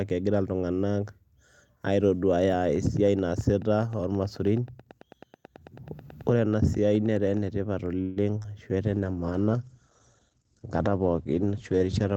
kegira iltung'anak aitoduaya esiai naasita ormaisurin. Kore ena siai netaa ene tipat oleng' ashu etaa ene maana enkata pookin ashu erishata